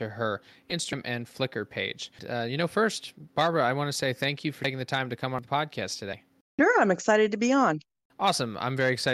her Instagram and Flickr page. Uh, you know, first, Barbara, I want to say thank you for taking the time to come onto the podcast today. Sure, I'm excited to be on. Awesome. I'm very excited